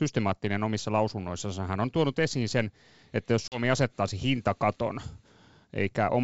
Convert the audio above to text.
systemaattinen omissa lausunnoissaan. Hän on tuonut esiin sen, että jos Suomi asettaisi hintakaton, eikä oma